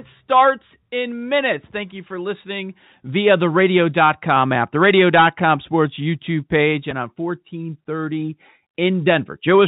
starts in minutes. Thank you for listening via the radio.com app, the radio.com sports YouTube page, and on 1430 in Denver. Joe